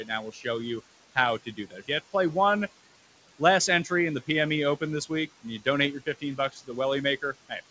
now will show you how to do that. If you have to play one last entry in the PME Open this week and you donate your 15 bucks to the Welly Maker, hey,